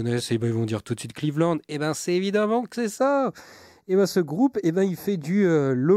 connaissent, eh ben, ils vont dire tout de suite Cleveland. Eh bien, c'est évidemment que c'est ça. Et eh ben, ce groupe, et eh ben il fait du euh,